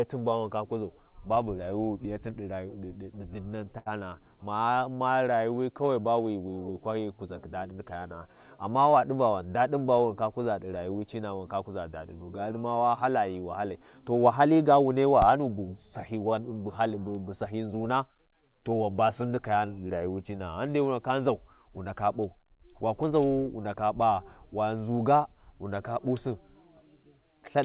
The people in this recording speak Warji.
dole waa buga jarhin wa ndakau ca kuwayo waɗa naha yani bu ya U’mmai ɗin yani bu ya- U’mmau wangwa dole wa U’mma ti kuma khi wa U’mma ti kumakhi, har